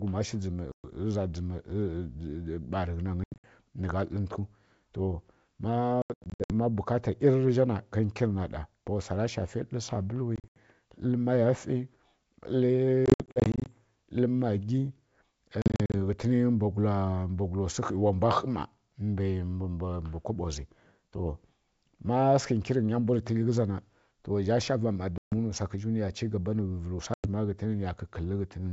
ghuma shi ɓa rǝ ghlunagyǝ nǝgha dlǝrtǝghu to ma bukata ˈirri zha na ka nkir na ɗa pa wsara shafi dlǝr sabulu ˈyaˈfi dlǝr ɗayi dlǝr magi ghǝtǝni mbwagula wsu khi wa mbwa khǝ ˈma mbǝ kaɓowa zi to ma sǝghǝ ki miya mbwu nga tǝgli ghǝza na to zha shava ˈma ǝ wsakhǝzhu niya chigaba nǝ vǝlǝ wsa zǝma ghǝtǝni niya kǝkǝlli ghǝtǝn